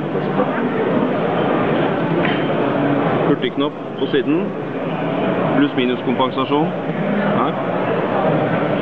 Hurtigknopp på siden. Pluss-minus-kompensasjon her.